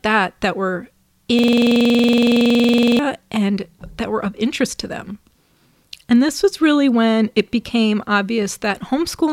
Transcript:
that that were in area and that were of interest to them. And this was really when it became obvious that homeschooling